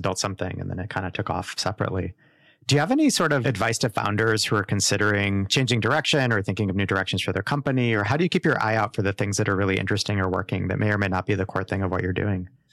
built something and then it kind of took off separately. Do you have any sort of advice to founders who are considering changing direction or thinking of new directions for their company? Or how do you keep your eye out for the things that are really interesting or working that may or may not be the core thing of what you're doing?